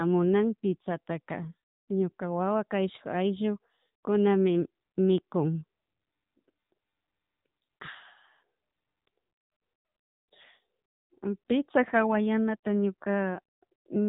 munan pizataka ñuka wawa cayshuk ayllukunami mikun. Pizza hawayanata ñuka